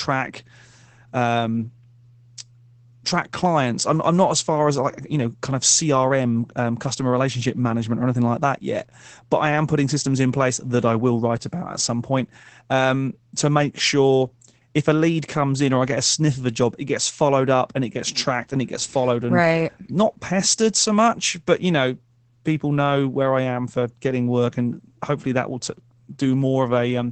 track um, track clients. I'm, I'm not as far as like you know kind of CRM um, customer relationship management or anything like that yet, but I am putting systems in place that I will write about at some point um, to make sure if a lead comes in or I get a sniff of a job, it gets followed up and it gets tracked and it gets followed and right. not pestered so much, but you know people know where I am for getting work and hopefully that will t- do more of a um,